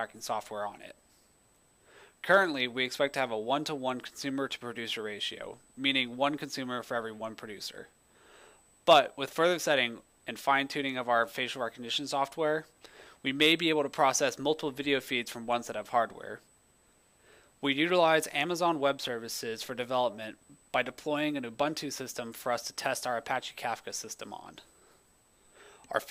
tracking software on it. Currently, we expect to have a 1 to 1 consumer to producer ratio, meaning one consumer for every one producer. But with further setting and fine tuning of our facial recognition software, we may be able to process multiple video feeds from one set of hardware. We utilize Amazon Web Services for development by deploying an Ubuntu system for us to test our Apache Kafka system on. Our